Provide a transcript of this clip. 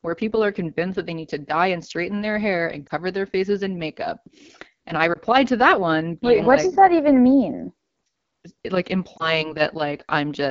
where people are convinced that they need to dye and straighten their hair and cover their faces in makeup. And I replied to that one. Wait, what like, does that even mean? Like implying that like I'm